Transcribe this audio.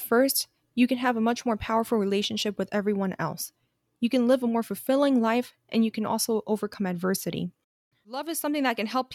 first, you can have a much more powerful relationship with everyone else. You can live a more fulfilling life and you can also overcome adversity. Love is something that can help